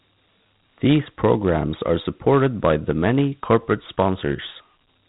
These programs are supported by the many corporate sponsors.